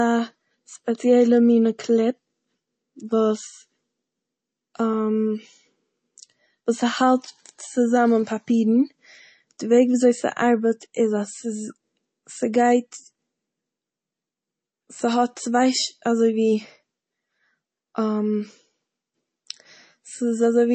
ספעציעלע מינע קליפ וואס וואס ס'האלט צוזאמען פאפירן. די וועג וויזוי ס'ארבעט איז אז ס'איז- ס'גייט- ס'האט צוויי ש- אזויווי ס'איז אזויווי